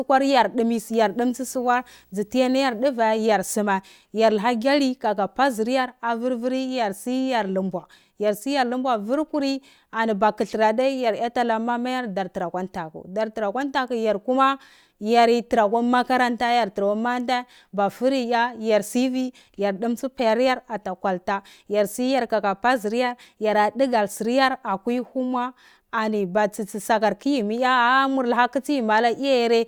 sukwar yar domi surya yar dumtsi sukwar dzu h alayar duve yar suma yar tuha gyali katvi pozur yar avurvuri yar si yan lumba ti yar lumba vur kuli ani ba kohluv adoi yar goti alamamaye ba yor tara kwa ntaku dor tora kwantohu yarma yartara kwa makaranta bu 3 ya ror dumtsi payar yor ata kwalta yar sivi kako pogur yor yorda dugal suryar akwi fur huma anta batsahar kutsi yimi ya yor luka kitsi da iya yare